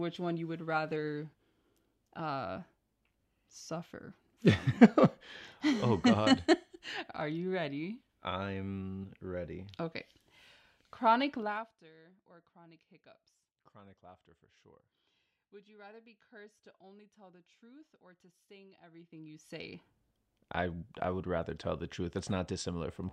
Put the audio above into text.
which one you would rather uh suffer. oh god. are you ready? I'm ready. Okay. Chronic laughter or chronic hiccups? chronic laughter for sure. Would you rather be cursed to only tell the truth or to sing everything you say? I I would rather tell the truth. It's not dissimilar from